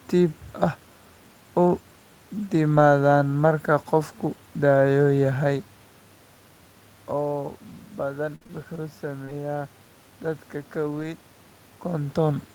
ah u timaadaa marka qofku da'da yahay oo badanaa wuxuu saameeyaa dadka ka weyn konton.